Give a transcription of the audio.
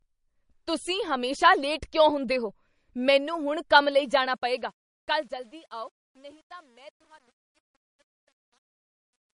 ਤੁਸੀਂ ਹਮੇਸ਼ਾ ਲੇਟ ਕਿਉਂ ਹੁੰਦੇ ਹੋ? ਮੈਨੂੰ ਹੁਣ ਕੰਮ ਲਈ ਜਾਣਾ ਪਏਗਾ! ਕੱਲ੍ਹ ਜਲਦੀ ਆਓ ਨਹੀਂ ਤਾਂ ਮੈਂ ਤੁਹਾਨੂੰ ਇਸ ਮਹੀਨੇ ਦੀ ਤਨਖ਼ਾਹ ਨਹੀਂ ਦੇਵਾਂਗਾ।